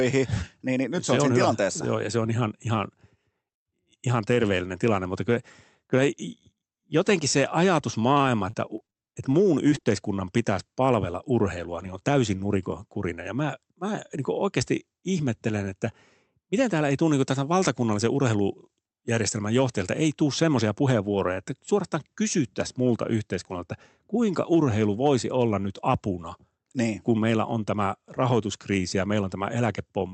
Niin, niin nyt se, se on, on siinä hyvä. tilanteessa. Joo, ja se on ihan, ihan, ihan terveellinen tilanne, mutta kyllä, kyllä jotenkin se ajatusmaailma, että, että muun yhteiskunnan pitäisi palvella urheilua, niin on täysin nurikokurinen. Ja mä, mä niin oikeasti ihmettelen, että miten täällä ei tule niin tätä valtakunnallisen urheilu järjestelmän johtajilta ei tule semmoisia puheenvuoroja, että suorastaan kysyttäisiin multa yhteiskunnalta, että kuinka urheilu voisi olla nyt apuna, niin. kun meillä on tämä rahoituskriisi ja meillä on tämä eläkepommi